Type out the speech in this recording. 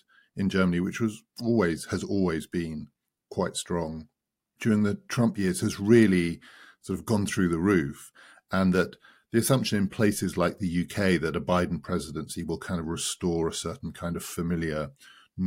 in Germany, which was always, has always been quite strong during the Trump years, has really sort of gone through the roof. And that the assumption in places like the UK that a Biden presidency will kind of restore a certain kind of familiar